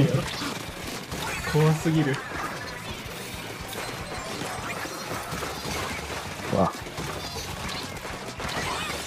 やろ。怖すぎる。